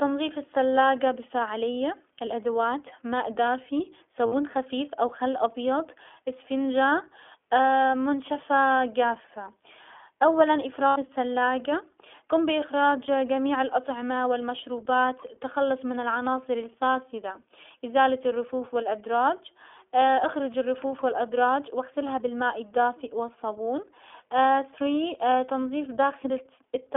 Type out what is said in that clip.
لتنظيف الثلاجة بفاعلية الادوات ماء دافي، صابون خفيف او خل ابيض، اسفنجة منشفة جافة. اولا افراغ الثلاجة، قم باخراج جميع الاطعمة والمشروبات، التخلص من الفاسدة ،ازالة الرفوف والادراج اخرج الرفوف والادراج واغسلها بالماء الدافئ والصابون. سري تنزيف داخل